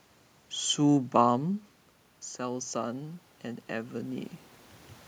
Suu Balm Selsun and Avene